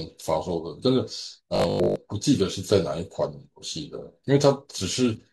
发售的，但是呃，我不记得是在哪一款游戏的，因为它只是